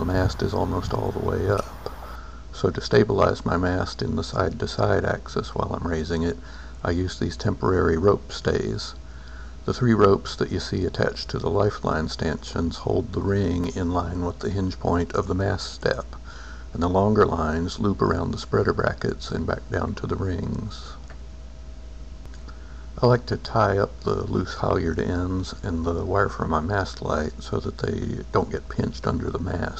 mast is almost all the way up. So to stabilize my mast in the side-to-side -side axis while I'm raising it, I use these temporary rope stays. The three ropes that you see attached to the lifeline stanchions hold the ring in line with the hinge point of the mast step, and the longer lines loop around the spreader brackets and back down to the rings. I like to tie up the loose halyard ends and the wire for my mast light so that they don't get pinched under the mast